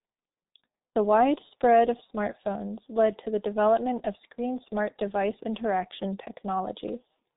The wide spread of smartphones lead to the development of screen-smart device interaction technologies.